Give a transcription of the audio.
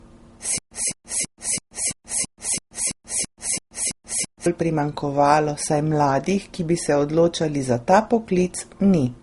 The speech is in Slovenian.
bolj primanjkovalo, saj mladih, ki bi se odločali za ta poklic, ni.